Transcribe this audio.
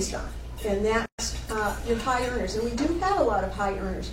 on and that's uh, your high earners. And we do have a lot of high earners